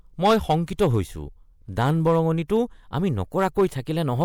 মই শংকিত হৈছোঁ! দান-বৰঙনিটো আমি নকৰাকৈ থাকিলে